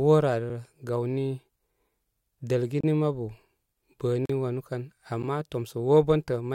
worə ari rə. Gawni dəlgini mabu bəni wanu kan, ama tomsə wobəntə